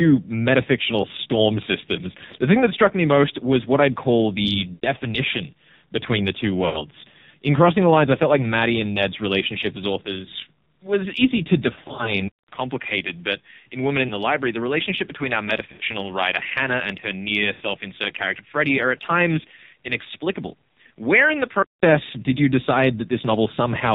two metafictional storm systems. The thing that struck me most was what I'd call the definition between the two worlds. In Crossing the Lines, I felt like Maddie and Ned's relationship as authors was easy to define if complicated, but in Woman in the Library, the relationship between our metafictional writer Hannah and her near self insert character Freddie are at times inexplicable. Where in the process did you decide that this novel somehow